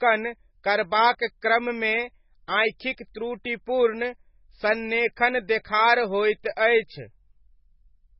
करबाक क्रममे आँखिक त्रुटिपूर्ण सन्रेखण देखार होइत अछि।